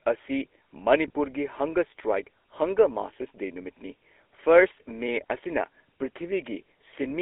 ꯑꯁꯤ ꯃꯅꯤꯄꯨꯔꯒꯤ ꯍꯪꯒꯔ strike ꯍꯪꯒꯔ marchers ꯗꯦ ꯅꯨꯃꯤꯠꯅꯤ꯫ ꯐꯔꯁꯠ ꯃꯦ ꯑꯁꯤꯅ ꯄ꯭ꯔꯤꯊꯤꯕꯤꯒꯤ